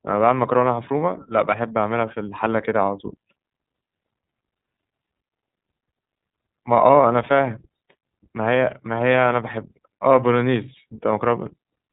لما بعمل مكرونه مفرومه لا بحب اعملها في الحله كده على طول ما اه انا فاهم ما هي ما هي انا بحب اه بولونيز انت مكرونه بول-